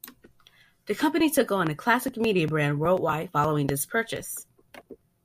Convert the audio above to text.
The company took on the Classic Media brand worldwide following this purchase.